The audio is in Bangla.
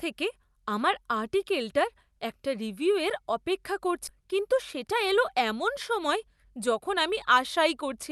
থেকে আমার আর্টিকলটার একটা রিভিউয়ের অপেক্ষা করছিলাম, কিন্তু সেটা এলো এমন সময়ে যখন আমি আশাই করছিলাম